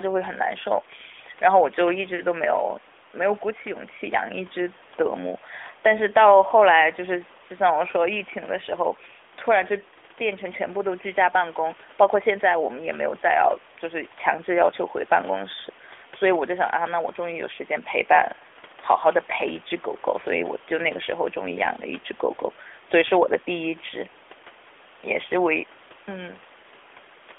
就会很难受，然后我就一直都没有没有鼓起勇气养一只德牧。但是到后来就是，就像我说，疫情的时候，突然就变成全部都居家办公，包括现在我们也没有再要，就是强制要求回办公室，所以我就想啊，那我终于有时间陪伴，好好的陪一只狗狗，所以我就那个时候终于养了一只狗狗，所以是我的第一只，也是唯，一，嗯。